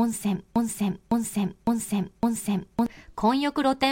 泉。混浴露天